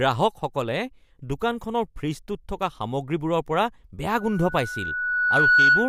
গ্ৰাহকসকলে দোকানখনৰ ফ্ৰিজটোত থকা সামগ্ৰীবোৰৰ পৰা বেয়া গোন্ধ পাইছিল আৰু সেইবোৰ